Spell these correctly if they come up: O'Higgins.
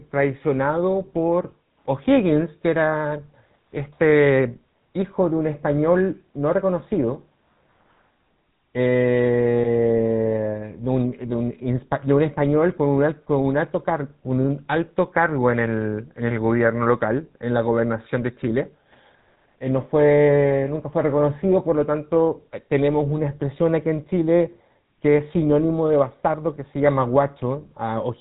traicionado por O'Higgins, que era este hijo de un español no reconocido, eh, de un, de un inspa- de un español con un, al- con un alto car- con un alto cargo en el, en el gobierno local, en la gobernación de Chile eh, no fue, nunca fue reconocido, por lo tanto, eh, tenemos una expresión aquí en Chile que es sinónimo de bastardo que se llama guacho. A